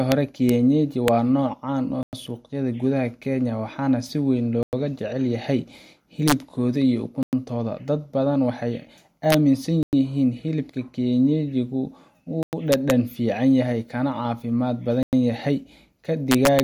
hore, kienyeji waa nooc caan ka ah suuqyada gudaha Kenya, waxaana si weyn loo jecel yahay hilibkooda iyo ukuntooda. Dad badan waxay aaminsan yihiin in hilibka kienyeji uu ka dhadhan fiican yahay kana caafimaad badan yahay kan digaagga